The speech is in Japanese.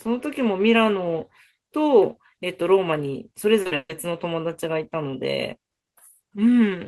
その時もミラノと、えっと、ローマにそれぞれ別の友達がいたので、うん、